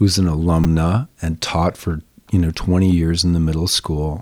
who's an alumna and taught for you know 20 years in the middle school.